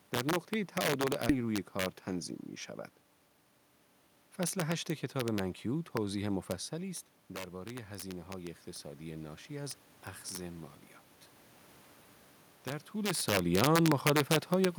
در نقطه تعادل عرضه نیروی کار تنظیم می شود. فصل هشت کتاب منکیو توضیح مفصلی است درباره هزینه های اقتصادی ناشی از اخذ مالیات. در طول سالیان مخالفت های